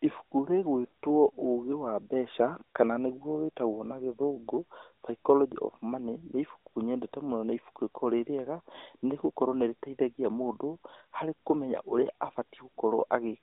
Ibuku rĩgwĩtwo ũgĩ wa mbeca kana nĩ guo ĩtagwo na gĩthungũ psycology of money nĩ ibuku nyendete mũno, nĩ ibuku rikoragwo rĩrĩega nĩ gũkorwo nĩ rĩteithagia mũndũ harĩ kũmenya ũrĩa abatiĩ gũkorwo agĩka